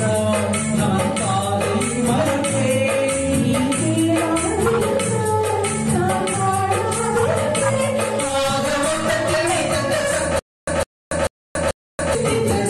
நான் பாதை துளசி